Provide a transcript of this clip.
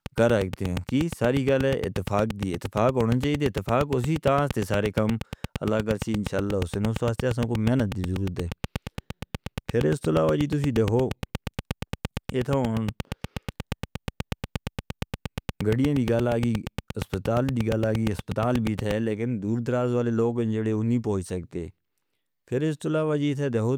جاتے ہیں کہ ساری گل ہے اتفاق دی اتفاق ہونے چاہی دی۔ اتفاق اسی تاں سے سارے کام اللہ کریں انشاءاللہ حسن و سواثتہ سن کو محنت دی ضرورت ہے پھر اس طلع و جی تسی دیکھو اتھا ہم گڑیاں دی گل آگئی اسپتال دی گل آگئی اسپتال بھی تھا ہے لیکن دور دراز والے لوگ ہیں جوڑے ان نہیں پہنچ سکتے پھر اس طلع و جی تے دہو